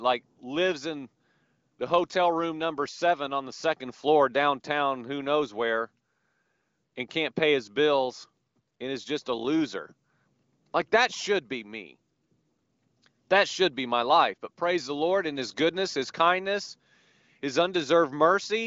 like lives in the hotel room number seven on the second floor downtown, who knows where, and can't pay his bills and is just a loser. Like that should be me. That should be my life. But praise the Lord in his goodness, his kindness, his undeserved mercy.